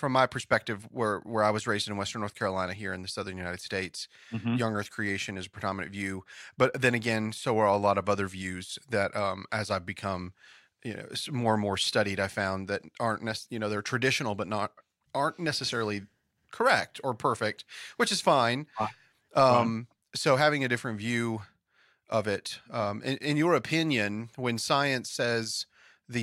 from my perspective where where I was raised in western North Carolina here in the southern United States mm-hmm. young earth creation is a predominant view but then again so are a lot of other views that um, as I've become you know more and more studied I found that aren't nec- you know they're traditional but not aren't necessarily correct or perfect which is fine uh, um, so having a different view of it um, in, in your opinion when science says the